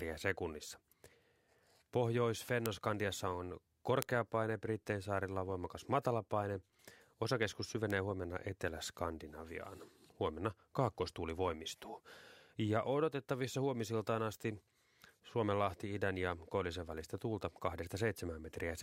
sekunnissa. Pohjois-Fennoskandiassa on korkeapaine, Britteen saarilla on voimakas matalapaine. Osakeskus syvenee huomenna Etelä-Skandinaviaan. Huomenna kaakkoistuuli voimistuu. Ja odotettavissa huomisiltaan asti Suomenlahti idän ja koillisen välistä tuulta 2-7 metriä